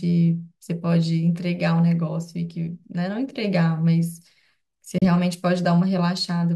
você pode entregar o negócio e que, né, não entregar, mas Você realmente pode dar uma relaxada.